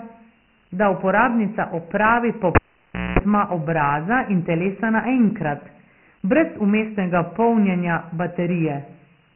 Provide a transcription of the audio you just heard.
da uporabnica opravi popoln tretma obraza in telesa naenkrat, brez vmesnega polnjenja baterije.